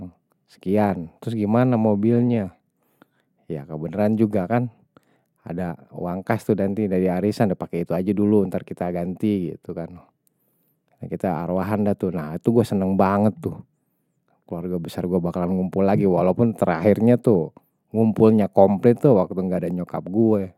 sekian. Terus gimana mobilnya ya kebenaran juga, kan. Ada uang kas itu nanti dari arisan. Pake itu aja dulu, ntar kita ganti. Gitu kan. Kita arwahanda tuh. Nah, itu gue seneng banget tuh. Keluarga besar gue bakalan ngumpul lagi, walaupun terakhirnya tuh ngumpulnya komplit tuh waktu gak ada nyokap gue.